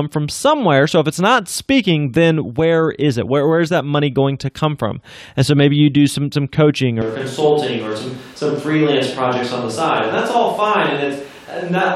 from somewhere so if it's not speaking then where is it where, where is that money going to come from and so maybe you do some some coaching or consulting or some some freelance projects on the side and that's all fine and it's and that